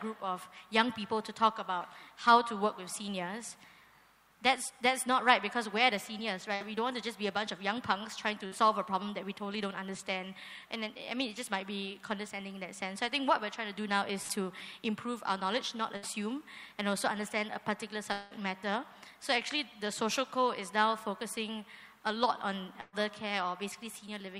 group of young people to talk about how to work with seniors, that's, that's not right because we're the seniors, right? We don't want to just be a bunch of young punks trying to solve a problem that we totally don't understand. And then, I mean, it just might be condescending in that sense. So I think what we're trying to do now is to improve our knowledge, not assume, and also understand a particular subject matter. So actually, the Social Co is now focusing a lot on elder care or basically senior living,